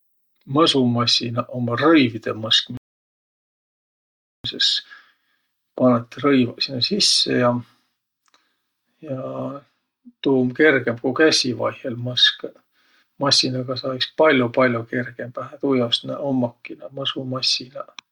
Mõsumassinaq ummaq rõividõ mõskmisõs. Panõt rõivaq sinnäq sisse ja, ja tuu um kergemb, ku kässi vaihõl mõskõq. Massinaga saa iks pall'o-pall'o kergembähe. Tuujaos nä ummaki, naaq mõsumassinaq.